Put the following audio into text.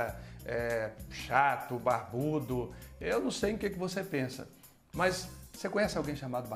é, chato, barbudo. Eu não sei em que, que você pensa. Mas você conhece alguém chamado